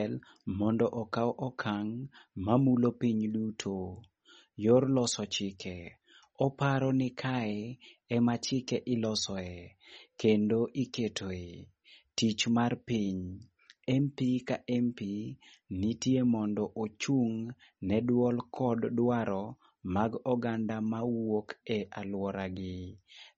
mondo okaw okang' mamulo piny duto. Yor loso chike. Oparo nikae ema chike ilosoe. Kendo iketoe tich mar piny. MP ka MP nitie mondo ochung' ne duol kod dwaro mag oganda mawuok e aluoragi.